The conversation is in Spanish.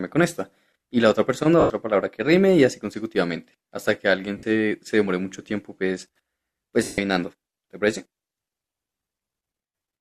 rime con esta. Y la otra persona otra palabra que rime y así consecutivamente. Hasta que alguien se, se demore mucho tiempo pues, pues adivinando. ¿Te parece?